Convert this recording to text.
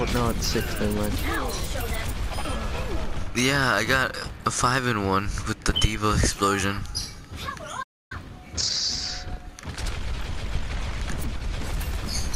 no, it's six. Never mind. Yeah, I got a five in one with the D.Va explosion.